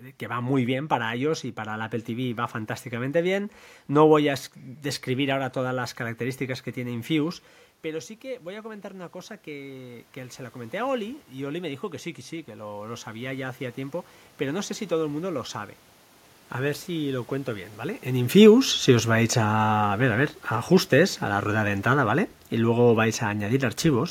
que va muy bien para ellos y para el Apple TV va fantásticamente bien. No voy a describir ahora todas las características que tiene Infuse, pero sí que voy a comentar una cosa que, se la comenté a Oli y Oli me dijo que sí, que sí, que lo, sabía ya hacía tiempo, pero no sé si todo el mundo lo sabe. A ver si lo cuento bien, ¿vale? En Infuse, si os vais a, a ver, a ver, ajustes, a la rueda de entrada, ¿vale? Y luego vais a añadir archivos